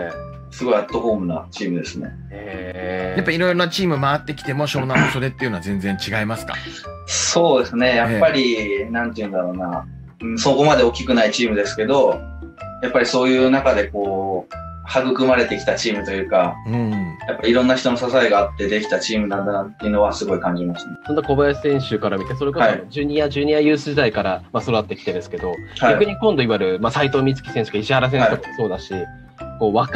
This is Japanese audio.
すごいアットホームなチームですね。やっぱいろいろなチーム回ってきても湘南のそれっていうのは全然違いますかそうですね、やっぱり、なんていうんだろうな、そこまで大きくないチームですけど、やっぱりそういう中でこう、育まれてきたチームというか、うん、やっぱいろんな人の支えがあってできたチームなんだなっていうのはすごい感じます、ね、そんな小林選手から見てそれこそジュニア、はい、ジュニアユース時代からまあ育ってきてですけど、はい、逆に今度いわゆるまあ斉藤美月選手か石原選手とかもそうだし、はいこう若